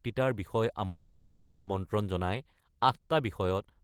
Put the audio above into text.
বক্তৃতাৰ বিষয় আমন্ত্ৰণ জনাই আঠটা বিষয়ত